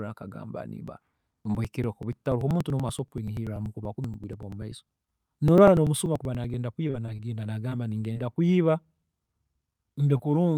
nkagamba ndiba mbuhikireho baitu tiharoho omuntu weena asobola kunihiriirra mukuba kubi mubiro by'omumaiso, nolora nomusuma kakuba aba nagenda kwiiba naagamba ngu ningenda kwiiba mbe kulungi